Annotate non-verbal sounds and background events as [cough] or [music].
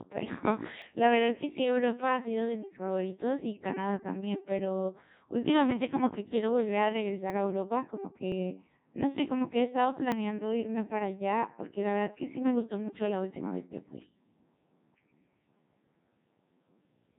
pero [laughs] la verdad que sí, Europa ha sido de mis favoritos y Canadá también, pero últimamente como que quiero volver a regresar a Europa, como que, no sé, como que he estado planeando irme para allá, porque la verdad que sí me gustó mucho la última vez que fui.